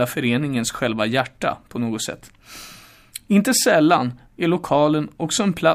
föreningens själva hjärta på något sätt. Inte sällan är lokalen också en